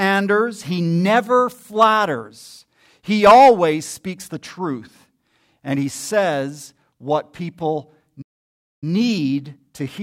panders, he never flatters. He always speaks the truth, and he says what people need to